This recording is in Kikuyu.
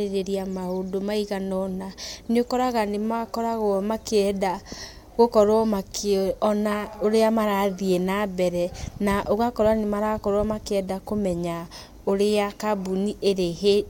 kwarĩrĩria maũndũ maigana ũna. Nĩũkoraga nĩmakoragũo makĩenda gũkorwo makĩona ũrĩa marathiĩ nambere, na ũgakora nĩmarakorwo makĩenda kũmenya ũrĩa kambuni ĩrĩ